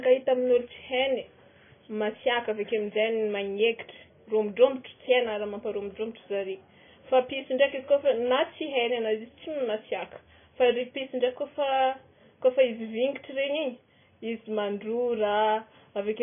fankahita amin'ôlo tsy hainy, masiàka avy ake amin-jainy magnaikitra, rômodrômotro tsy na raha mamparômodrômotro zare, fa piso ndraiky izy kaofa na tsy hainy anao iz- izy tsy masiàka fa ndraiky piso ndraiky kaofa kaofa izy vingitra regny igny, izy mandrora avy ake